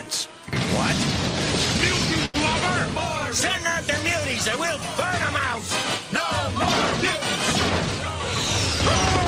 What?